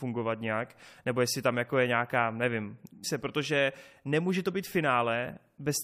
fungovat nějak, nebo jestli tam jako je nějaká, nevím. se, protože nemůže to být finále bez